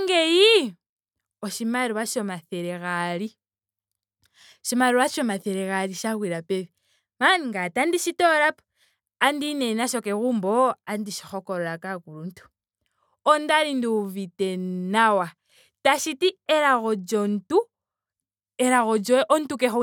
ngeyi oshimaliwa shomathele gaali. Oshimaliwa shomathele gaali sha gwila pevi. Maan ngame otandi shi toolapo. Otandiyi nee nasho kegumbo otandi shi hokolola kaakuluntu. Okwali nduuvite nawa. Tshiti elago lyomuntu. elago lyoye. omuntu kehe